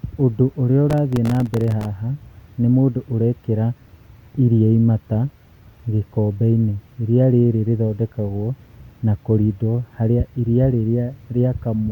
Ũndũ ũrĩa ũrathiĩ nambere haha nĩ mũndũ ũrekĩra iria imata gĩkombe-inĩ. Iria rĩrĩ rĩthondekagwo na kũrindwo harĩa iria rĩrĩa rĩakamwo